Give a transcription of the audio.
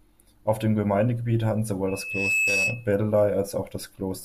Auf dem Gemeindegebiet hatten sowohl das Kloster Bellelay als auch das Kloster